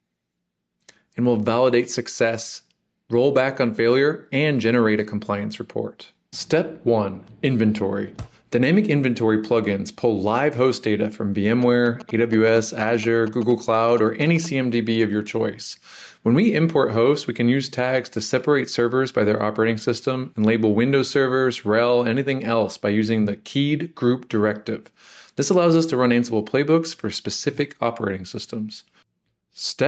And we'll validate success, roll back on failure, and generate a compliance report. Step 1. Inventory. Dynamic Inventory plugins pull live host data from VMware, AWS, Azure, Google Cloud, or any CMDB of your choice. When we import hosts, we can use tags to separate servers by their operating system and label Windows servers, RHEL, anything else by using the keyed group directive. This allows us to run Ansible playbooks for specific operating systems. Step